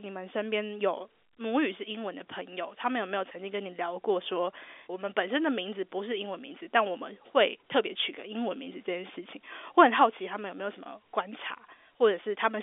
你们身边有母语是英文的朋友，他们有没有曾经跟你聊过说，我们本身的名字不是英文名字，但我们会特别取个英文名字这件事情？我很好奇他们有没有什么观察，或者是他们